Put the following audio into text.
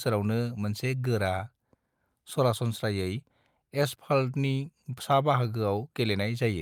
बोसोरावनो मोनसे गोरा, सरासनस्रायै एसफाल्तनि साबाहागोआव गेलेनाय जायो।